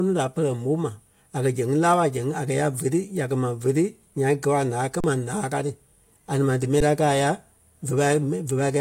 núu da pɛlɛ mó ma. A kɛ̀ zɛŋ ŋí láa a zɛŋ ŋí a kɛ̀ ya vé ti ya kɛ́ ma vé ti nyaŋ kɔɔ a ǹaa kɛ́ ma ǹaa ka ti. A ní ma dí mɛni da kɛ́ a ya ve pai mɛni- ve pai ŋgɛ